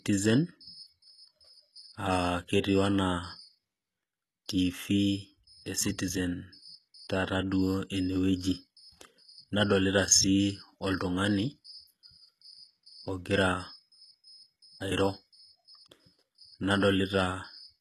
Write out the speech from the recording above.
citizen, ketiu enaa Tv e citizen taata duo enewueji. Nadolita si oltung'ani, ogira airo. Nadolita